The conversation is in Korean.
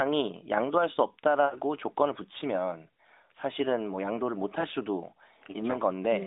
상대방이 양도할 수 없다라고 조건을 붙이면 사실은 뭐 양도를 못할 수도 그죠 있는 건데